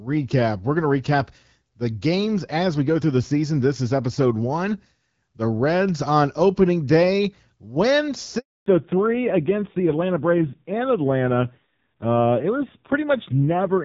Recap. We're going to recap the games as we go through the season. This is episode one. The Reds on opening day win 6 to 3 against the Atlanta Braves in Atlanta. Uh, it was pretty much never